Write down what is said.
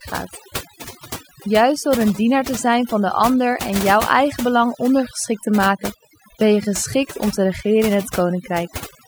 gaat. Juist door een dienaar te zijn van de ander en jouw eigen belang ondergeschikt te maken, ben je geschikt om te regeren in het koninkrijk.